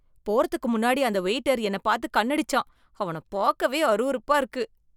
போறதுக்கு முன்னாடி அந்த வெயிட்டர் என்னப் பாத்து கண்ணடிச்சான். அவனப் பாக்கவே அருவருப்பா இருக்கு.